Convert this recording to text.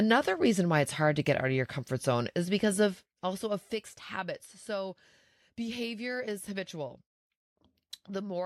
Another reason why it's hard to get out of your comfort zone is because of also of fixed habits. So behavior is habitual the more